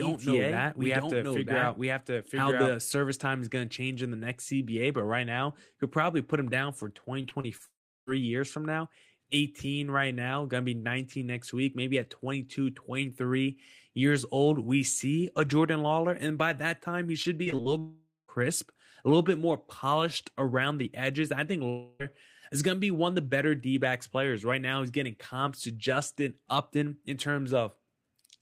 ETA? We don't know that. We have to figure out how the service time is going to change in the next CBA, but right now, you could probably put him down for 2024, three years from now, 18 right now, gonna be 19 next week, maybe at 22, 23 years old, we see a Jordan Lawlar. And by that time, he should be a little crisp, a little bit more polished around the edges. I think Lawlar is gonna be one of the better D backs players. Right now, he's getting comps to Justin Upton in terms of